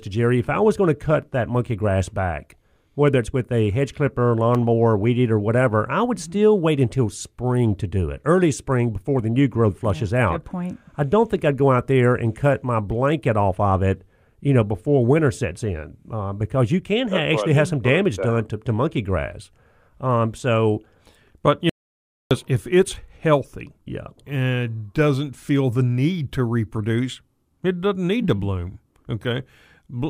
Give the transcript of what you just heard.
Jerry, if I was going to cut that monkey grass back, whether it's with a hedge clipper, lawnmower, weed eater, whatever, I would still wait until spring to do it. Early spring before the new growth flushes yeah, out. Good point. I don't think I'd go out there and cut my blanket off of it, you know, before winter sets in, uh, because you can ha- actually have some damage done to, to monkey grass. Um, so, but you is, if it's healthy, yeah, and doesn't feel the need to reproduce, it doesn't need to bloom. Okay. Bl-